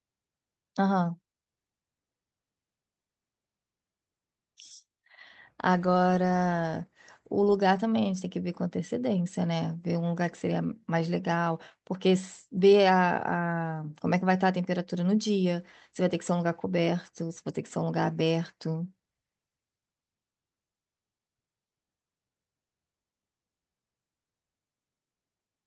Aham. Agora, o lugar também, a gente tem que ver com antecedência, né? Ver um lugar que seria mais legal. Porque s- ver a, a- como é que vai estar a temperatura no dia. Se vai ter que ser um lugar coberto, se vai ter que ser um lugar aberto.